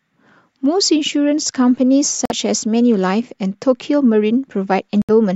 most insurance companies such as Manulife and Tokio marine provide endowment